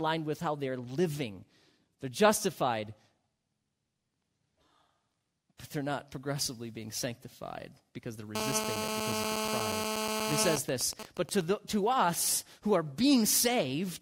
aligned with how they're living they're justified, but they're not progressively being sanctified because they're resisting it because of their pride. But he says this But to, the, to us who are being saved,